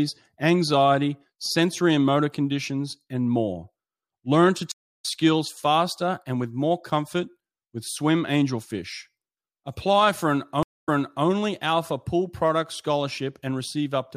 anxiety, sensory and motor conditions, and more. Learn to teach skills faster and with more comfort with Swim Angelfish. Apply for an Only Alpha Pool Product Scholarship and receive up to